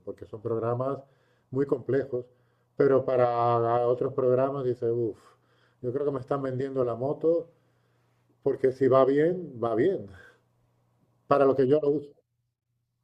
porque son programas muy complejos, pero para otros programas dice, uff, yo creo que me están vendiendo la moto porque si va bien, va bien, para lo que yo lo uso.